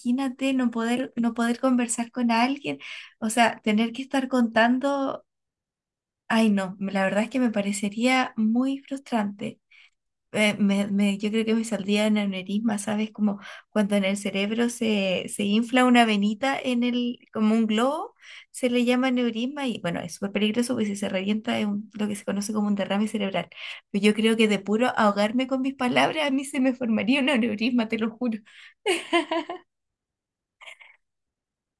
imagínate no poder, no poder conversar con alguien, o sea, tener que estar contando, ay no, la verdad es que me parecería muy frustrante. eh, me, me- yo creo que me saldría en aneurisma, ¿sabes? Como cuando en el cerebro se, se infla una venita en el, como un globo, se le llama aneurisma y bueno, es súper peligroso porque si se revienta es un- lo que se conoce como un derrame cerebral. Pero yo creo que de puro ahogarme con mis palabras a mí se me formaría un aneurisma, te lo juro.